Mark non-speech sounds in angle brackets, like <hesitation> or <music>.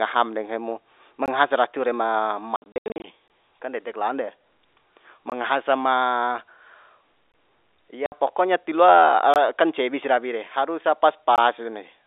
ngaham de nggahi mu mangahas racu re ma madek ni kan ndedek laon de ma ngaha sa ma ya pokonya tiloa <hesitation> kancewi sih rawi re harusa pas pas ne